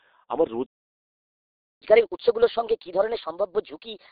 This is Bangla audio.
আমার রোজগারের উৎসগুলোর সঙ্গে কী ধরনের সম্ভাব্য ঝুঁকি